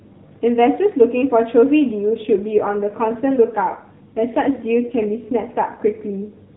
investors looking for trophy deal should be on the constant lookout as such deals can be snapped up quickly